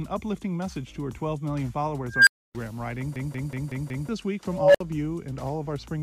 an uplifting message to her 12 million followers Instagram, writing this week from of you and all of our Spring